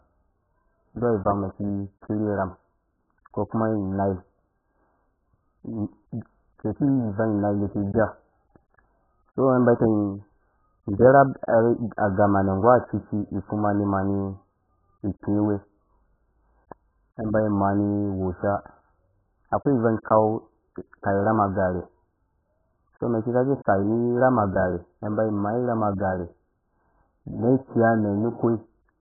uzuwa ivang mɛn iki itirhi irham ukokuma inaiutseki ivang inai iki igba, uso umɛn ĩmba ĩgbara agamanɛ nggu acici ipguma imani ipiĩ we, umɛn ĩba imaa ni iwosha, akoi ivang ikan irham agarhe, uso umɛn iki isaki isai ni irham agarhe imbo imaa irham agarhe idɛɛ̃ itui amɛ̃ nu ukoi